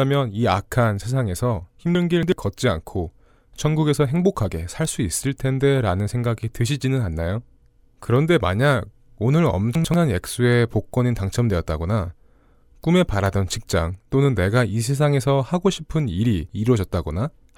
된다면 이 악한 세상에서 힘든 길 걷지 않고 천국에서 행복하게 살 수 있을 텐데 라는 생각이 드시지는 않나요? 그런데 만약 오늘 엄청난 액수의 복권이 당첨되었다거나 꿈에 바라던 직장 또는 내가 이 세상에서 하고 싶은 일이 이루어졌다거나